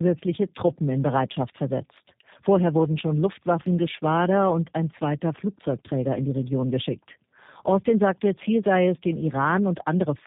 zusätzliche Truppen in Bereitschaft versetzt. Vorher wurden schon Luftwaffengeschwader und ein zweiter Flugzeugträger in die Region geschickt. Austin sagte, Ziel sei es, den Iran und andere